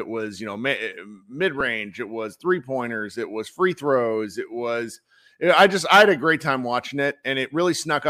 It was, you know, eh, mid range. It was three pointers. It was free throws. It was. Eh, I just I had a great time watching it, and it really snuck